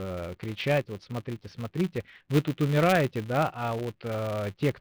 э, кричать, вот смотрите, смотрите, вы тут умираете, да, а вот э, те,